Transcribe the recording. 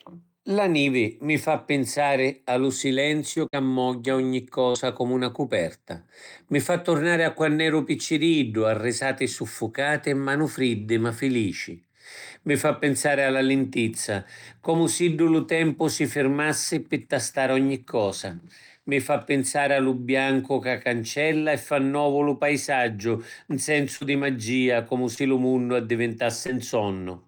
La nivi mi fa pinsari a lu silenziu ca ammogghia ogni cosa comu na cuperta; mi fa turnari a quann’eru picciriddu, a risati suffucati e manu friddi ma filici; mi fa pinsari a la lintizza come siddu lu tempu si firmassi pi tastari ogni cosa. Mi fa pinsari a lu biancu ca cancella e fa novu lu paisaggio; ‘n sensu di magia, comu si lu munnu addivintassi ‘n sonnu.